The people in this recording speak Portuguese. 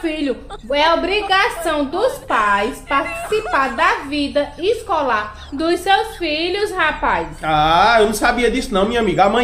filho. É obrigação dos pais participar da vida escolar dos seus filhos, rapaz. Ah, eu não sabia disso não, minha amiga. A mãe